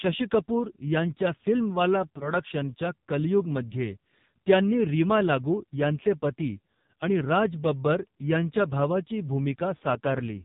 शशी कपूर यांच्या फिल्मवाला प्रॉडक्शनच्या कलयुगमध्ये त्यांनी रीमा लागू यांचे पती आणि राज बब्बर यांच्या भावाची भूमिका साकारली.